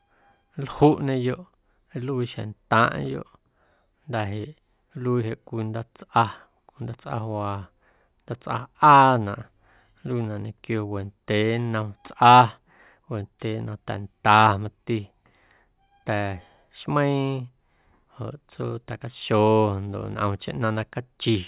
nljuꞌñeyoꞌ, nluii xjeⁿntaⁿꞌyoꞌ jnda̱ jeꞌ nluii cwii ndaatsꞌa, ndaatsꞌawaa ndaatsꞌaanaꞌ nluiinaꞌ ñequio wendyee nnom tsꞌa wendyee nnom ta̱nda mati ta̱xmeiiⁿ joꞌ tsuu ta̱caxo ndoꞌ ntꞌomcheⁿ ꞌnaⁿ na cachi.